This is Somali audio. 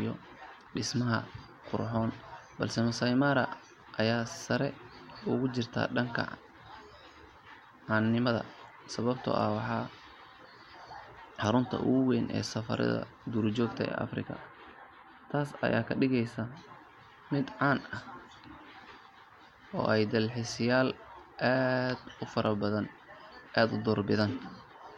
iyo dhismaha qurxoon balse masaai mara ayaa meel sare ugu jirta caanimada sbbto ah waa xarunta ugu weyn duurjoogta Africa , Taasa ayaana ka dhigeysa meel ay doorbidaan dalxiisadayaal aad u fara